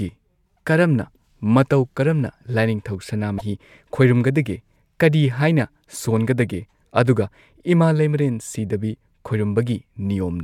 ꯀꯔꯝꯅ ꯃꯇꯧ ꯀꯔꯝꯅ ꯂꯥꯢꯅꯤꯡꯊꯧ ꯁꯅꯥꯃꯍꯤ ꯈꯣꯏꯔꯝꯒꯗꯒꯦ ꯀꯔꯤ ꯍꯥꯏꯅ ꯁꯣꯟꯒꯗꯒꯦ ꯑꯗꯨꯒ ꯏꯃꯥ ꯂꯩꯃꯔꯦꯟ ꯁꯤꯗꯕꯤ ꯈꯣꯏꯔꯝꯕꯒꯤ ꯅꯤꯌꯣꯝ